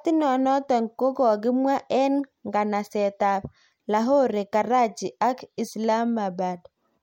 Katinon noton ko kokimwa en nganaset ab Lahore, Karachi ak Islamabad.